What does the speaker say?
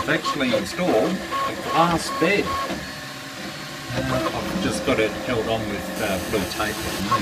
I've actually installed a glass bed. Uh, I've just got it held on with uh, blue tape at the